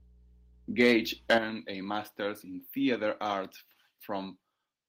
Gage earned a masters in theater arts from